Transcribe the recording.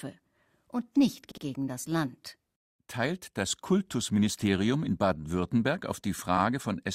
und nicht gegen das Land. Teilt das Kultusministerium in Baden-Württemberg auf die Frage von